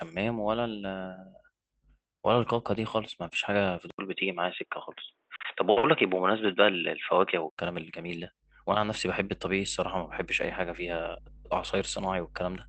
الشمام ولا ال... ولا الكاكا دي خالص ما فيش حاجه في دول بتيجي معايا سكه خالص طب بقول لك ايه بمناسبه بقى ال- الفواكه والكلام الجميل ده وانا عن نفسي بحب الطبيعي الصراحه ما بحبش اي حاجه فيها عصاير صناعي والكلام ده